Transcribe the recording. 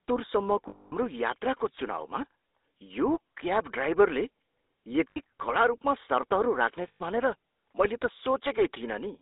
अम्बात्तुरसम्मको हाम्रो यात्राको चुनाउमा यो क्याब ड्राइभरले यदि कडा रूपमा सर्तहरू राख्नेछ भनेर मैले त सोचेकै थिइनँ नि।